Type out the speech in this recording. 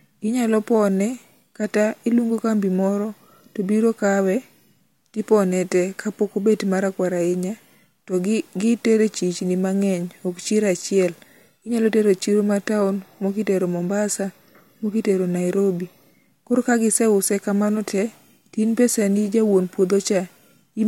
inyalo pone kata iluongo kambi moro to biro kawe to ipone te kapok obet marakwar ahinya to gitere e chich gi mang'eny ok chiro achiel. Inyalo tero e chiro ma town, moko itero Mombasa, moko itero Nairobi. Koro ka giseuse kamano te in pesa ni kaka wuon puodho cha